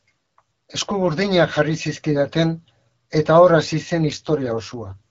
Eskuburdinak jarri zizkidaten eta hor hasi zen historia osoa.